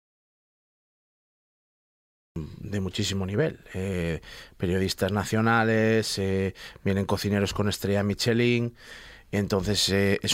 mm, de muchísimo nivel, eh, periodistas nacionales, vienen cocineros con estrella Michelin, entonces eh, es